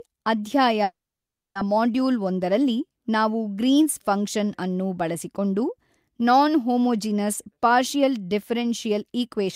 ಅಧ್ಯಾಯ ಮಾಡ್ಯೂಲ್ ಒಂದರಲ್ಲಿ ನಾವು ಗ್ರೀನ್ಸ್ ಫಂಕ್ಷನ್ ನಅನ್ನು ಬಳಸಿಕೊಂಡು non homogeneous partial differential equation